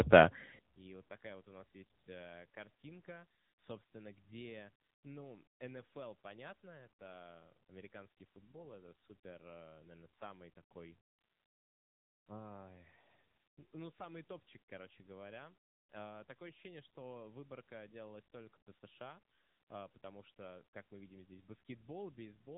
И вот такая вот у нас есть а, картинка, собственно, где, ну, НФЛ, понятно, это американский футбол, это супер, наверное, самый такой, ну, самый топчик, короче говоря. Такое ощущение, что выборка делалась только по США, а, потому что, как мы видим здесь, баскетбол, бейсбол,